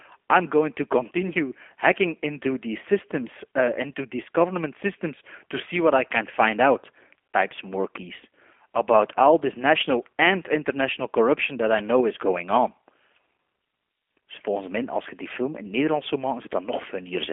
I'm going to continue hacking into these systems, uh, into these government systems to see what I can find out, types more keys, about all this national and international corruption that I know is going on. Dus volgens mij, als je die film in het Nederlands zou maken, zou dat er nog funnier zijn.